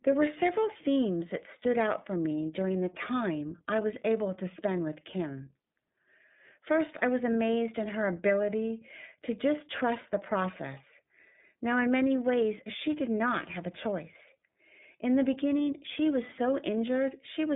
There were several themes that stood out for me during the time I was able to spend with Kim. First, I was amazed in her ability to just trust the process. Now, in many ways, she did not have a choice. In the beginning, she was so injured, she was